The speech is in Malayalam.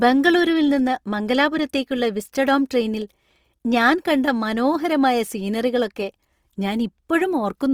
ബെംഗളൂരുവിൽ നിന്ന് മംഗലാപുരത്തേക്കുള്ള വിസ്റ്റഡോം ട്രെയിനിൽ ഞാൻ കണ്ട മനോഹരമായ സീനറികളൊക്കെ ഞാൻ ഇപ്പഴും ഓർക്കുന്നുണ്ട്